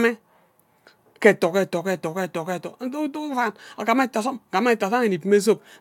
mme ke etho ke etho ke etho ke etho ke etho ngim ntu tun vai agam etho ozam enib mme zob